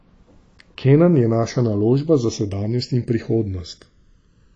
Kenan je naša naložba za sedanjost in prihodnost.